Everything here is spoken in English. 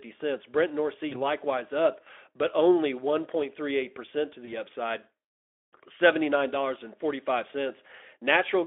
Brent North Sea likewise up, but only 1.38% to the upside.